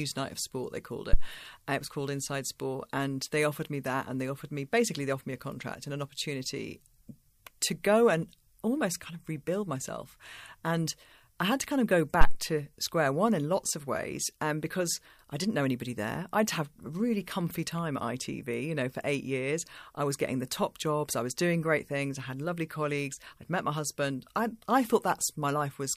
news night of sport, they called it. Uh, it was called Inside Sport. And they offered me that. And they offered me, basically, they offered me a contract and an opportunity to go and almost kind of rebuild myself. And I had to kind of go back to square one in lots of ways um, because I didn't know anybody there. I'd have a really comfy time at ITV, you know, for eight years. I was getting the top jobs. I was doing great things. I had lovely colleagues. I'd met my husband. I, I thought that's my life was